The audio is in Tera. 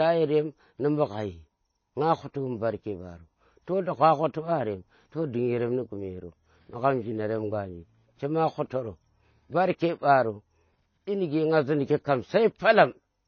yarem ni mɓu ghai nga huto mbu barke ɓaro toh logha huti ɓarem toh ding yanremg ni gumero, magham jhinarem gwanji chema hutaro barke ɓaro inige nga ziin ki kam sai palam